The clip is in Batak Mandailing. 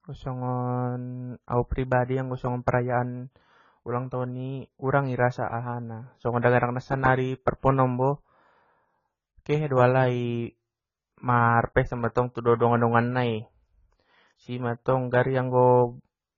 Songon au pribadi anggo songon perayaan ulang tahun i urang rasa aha na, songon dak danak sannari parponombo, kehe do alai marpesta mantong dot dongan dongan nai i si mantong gari, anggo